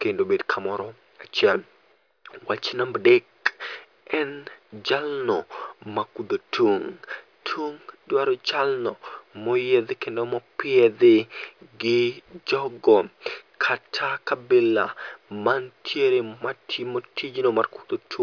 kendo obed kamoro achiel. Wach namba adek en jalno makudho tung', tung' dwaro jalno moyiedhi kendo mopiedhi gi jogo kata kabila mantiere matimo tijno mar kudho